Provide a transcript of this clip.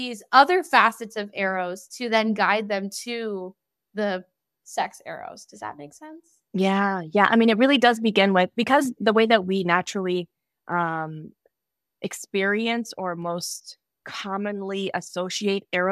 these other facets of eros to then guide them to the sex eros? Does that make sense? Yeah, yeah. I mean, it really does begin with because the way that we naturally um, experience or most commonly associate